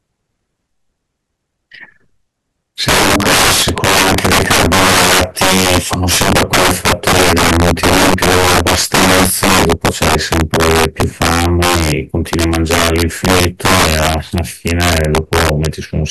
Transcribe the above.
Sì, è un classico, anche dei carboidrati fanno sempre quell'effetto lì, dai, non ti riempiono mai abbastanza e dopo c'hai sempre più fame e continui a mangiare all'infinito e alla fine dopo metti su un